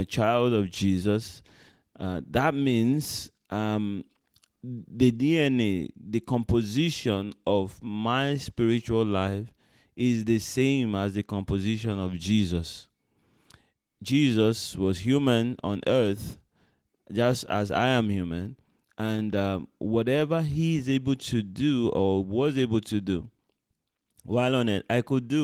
a child of Jesus. Uh, that means um, the DNA, the composition of my spiritual life is the same as the composition of Jesus. Jesus was human on earth, just as I am human, and um, whatever he is able to do or was able to do while on it, I could do.